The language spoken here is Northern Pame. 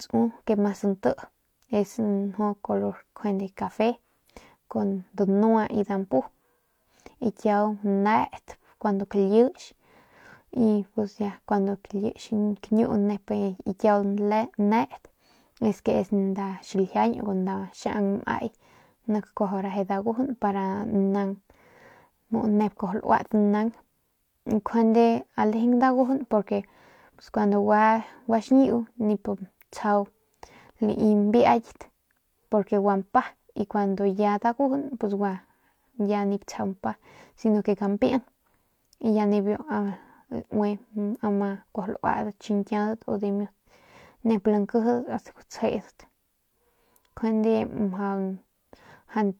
tsu kue mas nte es njo color cafe con dnua y dampu ikiau net cuando kliechx y pus ya cuando klichx y kiñuu kiau neet es que es nda xiljiañ o xian nmaai nek kuaju areje dagujun para nnaj nep kuaju luat nang y kujende alejen dagujun pus porque cuando es gua xñiu nip tsjau lai mbiayat, porque gua mpa y kuando ya dagujun ya nip tsjau mpa si no ue kampian y ya nibiu laui ama kuajau lauadat xiñkiaudat u nep dimit lankiji ast gutsjedatnjuande mjau ntañ